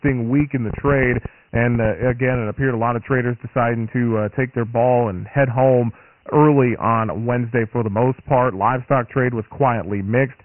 week in the trade. And uh, again, it appeared a lot of traders deciding to uh, take their ball and head home early on Wednesday for the most part. Livestock trade was quietly mixed.